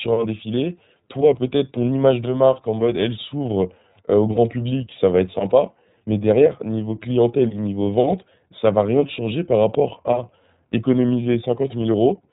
sur un défilé. Toi, peut-être ton image de marque en mode elle s'ouvre euh, au grand public, ça va être sympa. Mais derrière, niveau clientèle et niveau vente, ça va rien te changer par rapport à économiser cinquante mille euros